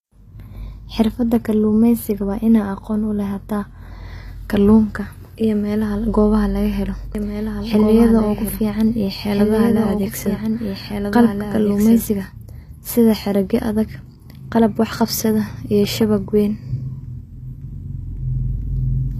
Xeerfada kalumeeysika wa Ina aqoon laahdah, kaluunga iyo meelaha koobaha laga heloh, xeeleyatha ugu fican ee xeelatha la athegsadoh qaabka kalumeeysika setha xeerikya atheg qaalb wax qaabsatha iyo shawag weeyn .